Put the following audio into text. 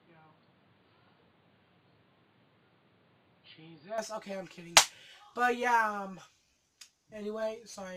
you know... Jesus. Okay, I'm kidding. But yeah, um... Anyway, sorry